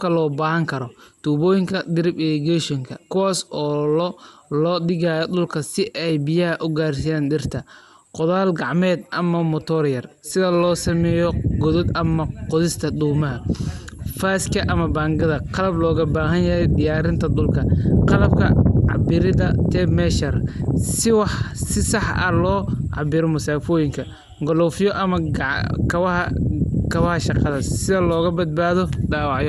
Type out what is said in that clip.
loo bahan karo; tuboyinka dirig iyo geesha kuwaso loo digayo dulka si ay biyaha ugarsiyan dirta, qothal gacameed ama matoor yar sidha lo sameyo gudad ama goodhista doomaha, faaska ama bangada qalaab looga bahanyahy diyarinta dulka, qalabka cabirada tape measure si saax oo lo cabiro musafoyinka, glove ya ama kawaha shagadha sidha loga badbadho dawacyo.